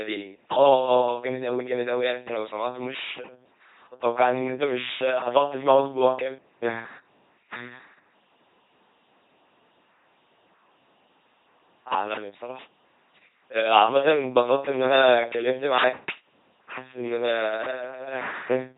لي اه اه اه جامد قوي جامد قوي يعني انت لو سمعته مش اتوقع ان انت مش هتقعد تسمعه اسبوع كامل عالمي بصراحة آه، عامة انبسطت ان انا اتكلمت معاك حاسس ان انا